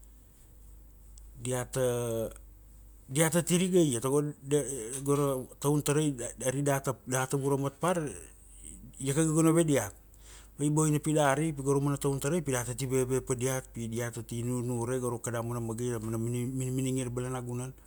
Diata, diata tiri iga ia tago da, gora taun tarai bea ari data, data vura mat par, ia gal go na ve diat. Ma i boina pi dari pi go ra mana taun tarai pi data ti veve pa diat pi diata ti nunure go ra kada mana magit a mana minminingi ra balanagunan,